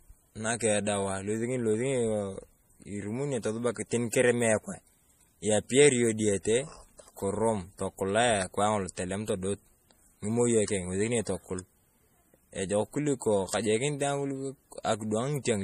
Nakii edawa irumuni yong naak edawa, teni kirem ekwae iyapiyari yong diyete kirum, tokulaa ekwae ng'olo, todot ngimoyo keng tokul ejok kulikoo, kajokinit ayong akidwang ng’itirng